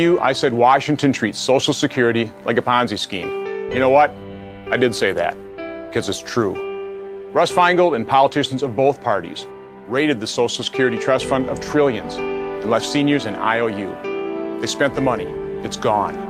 you I said Washington treats Social Security like a Ponzi scheme. You know what? I did say that, because it's true. Russ Feingold and politicians of both parties raided the Social Security Trust Fund of trillions and left seniors in IOU. They spent the money. It's gone.